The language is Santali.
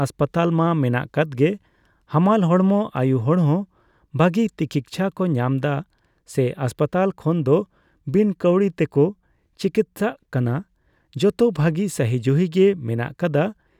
ᱦᱟᱥᱯᱟᱛᱟᱞ ᱢᱟ ᱢᱮᱱᱟᱜ ᱟᱠᱟᱫ ᱜᱮ᱾ ᱦᱟᱢᱟᱞ ᱦᱚᱲᱢᱚ ᱟᱭᱩ ᱦᱚᱲ ᱦᱚᱸ ᱵᱷᱟᱹᱜᱤ ᱛᱤᱠᱤᱪᱪᱷᱟ ᱠᱚ ᱧᱟᱢᱫᱟ ᱾ ᱥᱮ ᱦᱟᱸᱥᱯᱟᱛᱟᱞ ᱠᱷᱚᱱᱫᱚ ᱵᱤᱱ ᱠᱟᱹᱣᱰᱤ ᱛᱮᱠᱚ ᱪᱤᱠᱤᱛᱥᱟ ᱠᱟᱱᱟ ᱡᱚᱛᱚ ᱵᱷᱟᱹᱜᱤ ᱥᱟᱦᱤ ᱡᱩᱦᱤᱜᱮ ᱢᱮᱱᱟᱜ ᱟᱠᱟᱫᱟ